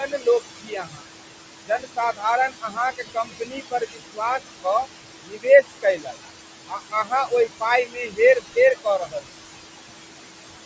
लोक छी अहाँ ? जनसाधारण अहाँक कम्पनी पर विश्वास कऽ निवेश कयलक आ अहाँ ओहि पाइ मे हेर फेर कऽ रहल छी !